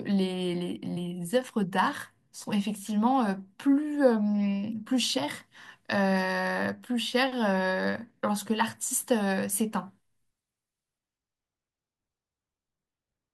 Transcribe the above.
les, les, les œuvres d'art sont effectivement euh, plus, euh, plus chères euh, plus cher euh, lorsque l'artiste euh, s'éteint?